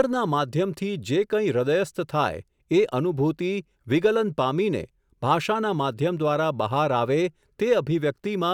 નજરના માધ્યમથી જે કંઈ હૃદયસ્થ થાય, એ અનુભૂતિ વિગલન પામીને, ભાષાના માધ્યમ દ્વારા બહાર આવે, તે અભિવ્યક્તિમાં